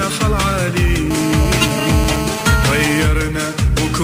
عالي غيرنا